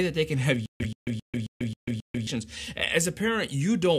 that they can have As a parent, you don't